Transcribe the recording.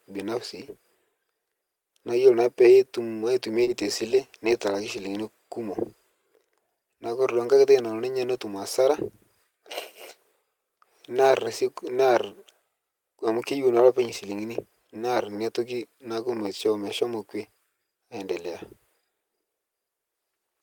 binafsi. Naaku eiyeloo naa pee etuum aitumiai te silee nee talaaki silingini kumook. Naaku kore duake nkaai tooki naloo ninyee netuum asara nearr nearr amu keiyeu naa loopeny silingini nearr enia ntooki naaku meishoo ashoo kwee aendele.